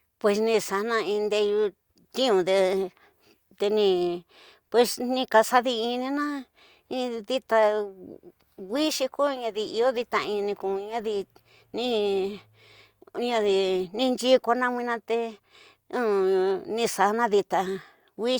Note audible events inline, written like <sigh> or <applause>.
Pues ni xana in ndeyu tiyu te ni pues ni ka xadi ninu in dita ndida wixí ko nadi iyo ndida nin cema zadi in inyikana nwinu ni <hesitation> ni xana dita wixi